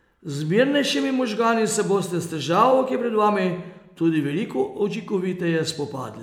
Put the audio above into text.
Z mirnejšimi možgani se boste s težavo, ki je pred vami, tudi veliko učinkoviteje spopadli.